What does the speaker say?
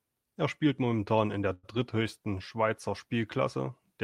Er spielt momentan in der dritthöchsten Schweizer Spielklasse,